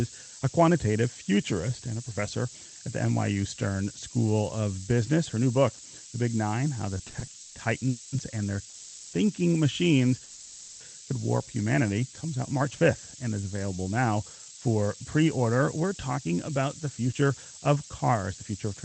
a quantitative futurist and a professor at the NYU Stern School of Business. Her new book, The Big Nine How the Tech Titans and Their Thinking Machines Could Warp Humanity, comes out March 5th and is available now for pre order. We're talking about the future of cars, the future of